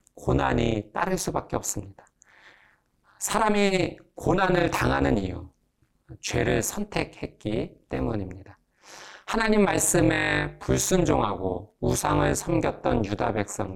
고난이 따를 수밖에 없습니다. 사람이 고난을 당하는 이유, 죄를 선택했기 때문입니다. 하나님 말씀에 불순종하고 우상을 섬겼던 유다 백성들,